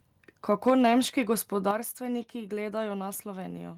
Kako nemški gospodarstveniki gledajo na Slovenijo?